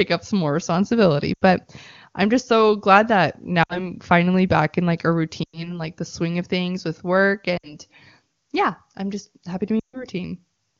up some more responsibility. But I'm just so glad that now I'm finally back in like a routine, like the swing of things with work and yeah, I'm just happy to be routine.